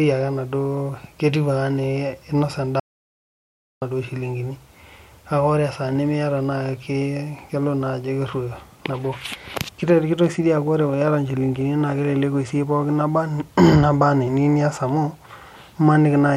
ake duo ena duo ketiu ake enaainosa endaa naduoo shilingini, kake ore esaa nimiata naa idol naa Ajo keruoyo, nabo, kitoki sii dii aaku ore iyata inchilingini na keleleku esiai pooki nabaa ana eniyieu niaas amu imaniki